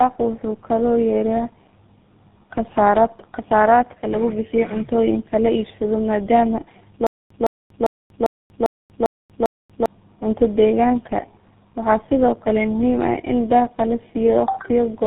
daaqgu wuxuu kaloo yareeyaa kharashaadka lagu bixiyo cuntooyinka la iibsado maadaama cunto deegaanka. Waxaa sidoo kale muhiim ah in daaqa la siiyo waqtiyo